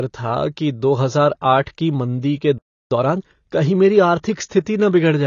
था कि दो हजार आठ की मंदी के दौरान कहीं मेरी आर्थिक स्थिति न बिगड़